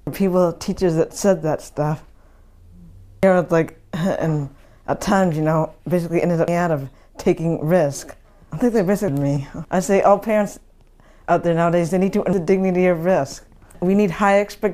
people, teachers that said that stuff fear, it's like, and at times, you know, basically ended up me out of taking risk. I think they basically me. I say all parents out there nowadays, they need to the dignity of risk. We need high